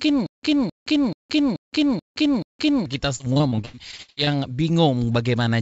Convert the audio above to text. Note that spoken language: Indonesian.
mungkin kita semua mungkin yang bingung bagaimana